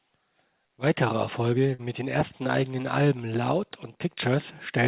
Weitere Erfolge mit den ersten eigenen Alben Loud und Pictures stellten